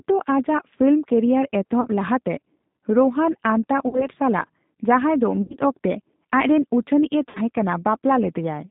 ᱟᱡᱟᱜ film career ᱮᱛᱚᱦᱚᱵ ᱞᱟᱦᱟᱛᱮ, ᱨᱳᱦᱟᱱ ᱟᱱᱛᱟᱳᱭᱮᱹᱨ ᱥᱟᱞᱟᱜ, ᱡᱟᱦᱟᱸᱭ ᱫᱚ ᱢᱤᱫ ᱚᱠᱛᱮ ᱟᱡ ᱨᱮᱱ ᱩᱪᱷᱟᱹᱱᱤᱡᱼᱮ ᱛᱟᱦᱮᱸᱠᱟᱱᱟ, ᱵᱟᱯᱞᱟ ᱞᱮᱫᱮᱭᱟᱭ ᱾